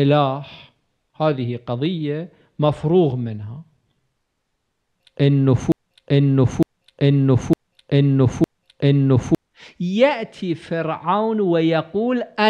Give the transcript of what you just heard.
إله هذه قضية مفروغ منها النفوس يأتي فرعون ويقول